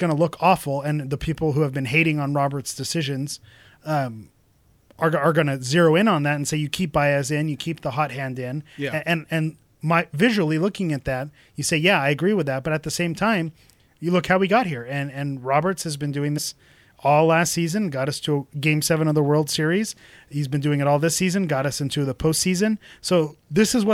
going to look awful, and the people who have been hating on Roberts' decisions. Um, are, are going to zero in on that and say you keep Baez in, you keep the hot hand in, yeah. and and my visually looking at that, you say yeah, I agree with that, but at the same time, you look how we got here, and and Roberts has been doing this all last season, got us to Game Seven of the World Series. He's been doing it all this season, got us into the postseason. So this is what